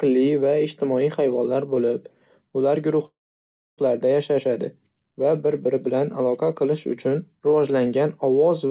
aqlli va ijtimoiy hayvonlar bo'lib, ular guruhlarda yashashadi va bir-biri bilan aloqa qilish uchun rivojlangan ovoz va